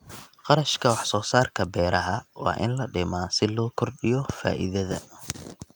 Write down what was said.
Kharashka Wax-soo-saarka Beeraha waa in la dhimaa si loo kordhiyo faa'iidada.